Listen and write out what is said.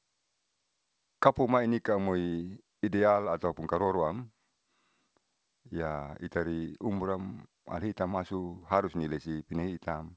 Kapumai nikaamoi ideal ataupun karoroam ya itari umuram alihitan masu harusnilesi pinahiitam